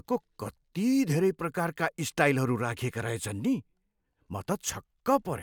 कति धेरै प्रकारका स्टाइलहरू राखिएका रहेछन् नि? म त छक्क परेँ।